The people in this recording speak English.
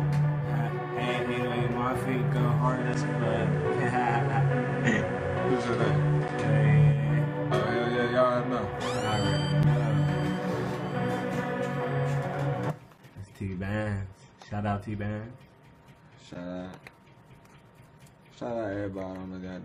Shout out T Baron. Shout out. Shout out everybody on the